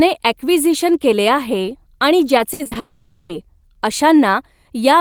acquisition केले आहे आणि ज्याचे झाले अशांना या